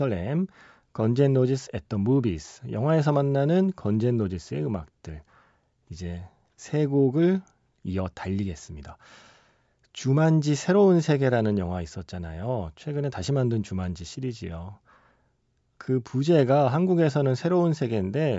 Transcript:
M 건젠노지스 앳 t 무비스 영화에서 만나는 건젠노지스의 음악들 이제 세 곡을 이어 달리겠습니다. 주만지 새로운 세계라는 영화 있었잖아요. 최근에 다시 만든 주만지 시리즈요. 그 부제가 한국에서는 새로운 세계인데